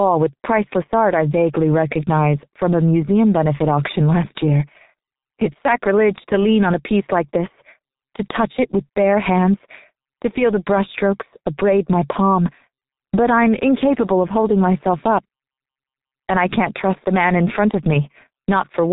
wall with priceless art I vaguely recognize from a museum benefit auction last year. It's sacrilege to lean on a piece like this, to touch it with bare hands, to feel the brushstrokes abrade my palm, but I'm incapable of holding myself up. And I can't trust the man in front of me, not for